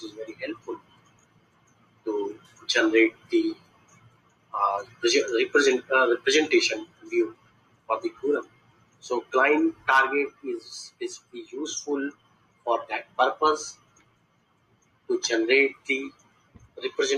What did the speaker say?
is very helpful to generate the uh, represent, uh, representation view for the Cúram. So client target is basically useful for that purpose to generate the